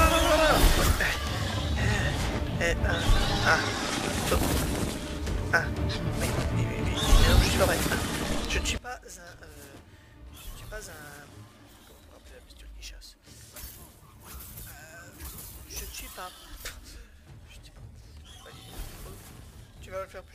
un... chasse euh, Je ne suis pas. pas. Tu vas le faire